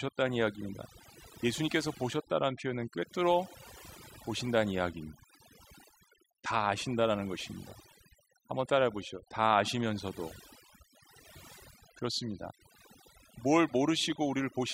보셨다는 이야기입니다. 예수님께서 보셨다라는 표현은 꿰뚫어 보신다는 이야기입니다. 다 아신다라는 것입니다. 한번 따라해 보시죠. 다 아시면서도 그렇습니다. 뭘 모르시고 우리를 보시는